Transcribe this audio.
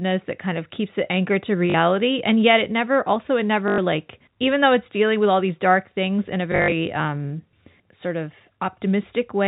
that kind of keeps it anchored to reality. And yet it never also, it never like, even though it's dealing with all these dark things in a very um, sort of optimistic